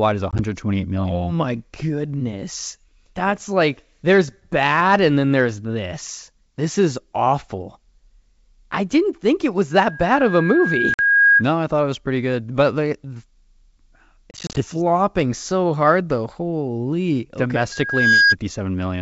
is 128 million. Oh my goodness. That's like there's bad and then there's this. This is awful. I didn't think it was that bad of a movie. No, I thought it was pretty good. But like it's just it's flopping so hard though. Holy. Domestically it made 57 million.